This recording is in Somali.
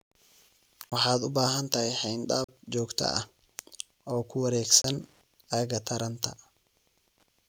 Waxaad u baahan tahay xayndaab joogto ah oo ku wareegsan aagga taranta.